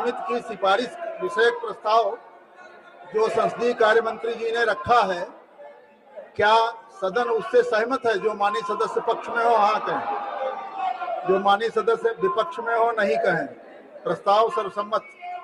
समिति की सिफारिश विषय प्रस्ताव जो संसदीय कार्य मंत्री जी ने रखा है क्या सदन उससे सहमत है जो माननीय सदस्य पक्ष में हो हाँ कहें जो माननीय सदस्य विपक्ष में हो नहीं कहें प्रस्ताव सर्वसम्मत